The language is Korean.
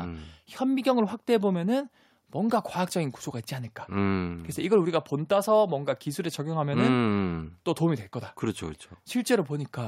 음. 현미경을 확대해 보면은 뭔가 과학적인 구조가 있지 않을까. 음. 그래서 이걸 우리가 본 따서 뭔가 기술에 적용하면은 음. 또 도움이 될 거다. 그렇죠, 그렇죠. 실제로 보니까